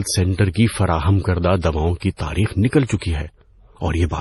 centre کی فراہم کردہ دواؤں کی تاریخ نکل چکی ہے اور یہ بات